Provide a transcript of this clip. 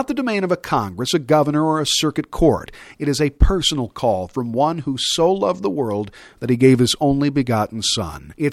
the domain of a Congress, a governor, or a circuit court. It is a personal call from one who so loved the world that he gave his only begotten Son. It's